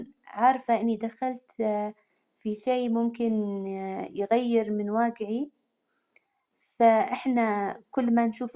عارفة إني دخلت في شي ممكن يغير من واجعي، فإحنا كل ما نشوفه